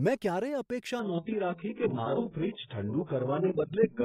મેં ક્યારેય અપેક્ષા નહોતી રાખી કે મારું ફ્રિજ ઠંડું કરવાને બદલે